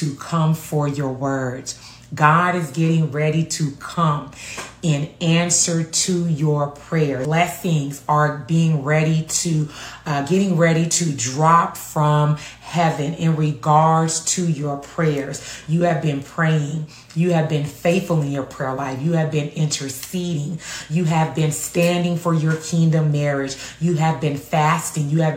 come for your words. God is getting ready to come in answer to your prayer. Blessings are being ready to, uh, getting ready to drop from heaven in regards to your prayers. You have been praying. You have been faithful in your prayer life. You have been interceding. You have been standing for your kingdom marriage. You have been fasting. You have